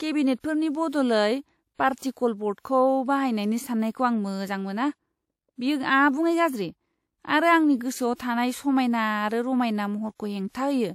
केबिनेटफोरनि बदलै पार्टिकल ब'र्डखौ बाहायनायनि साननायखौ आं मोजां मोना। बेयो आबुङै गाज्रि आरो आंनि गोसोआव थानाय समायना आरो रमायना महरखौ हेंथा होयो!